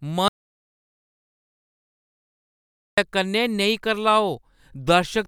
मंच कन्नै नेईं करलाओ। दर्शक